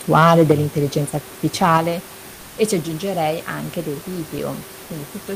virtuale, dell'intelligenza artificiale e ci aggiungerei anche dei video, quindi tutto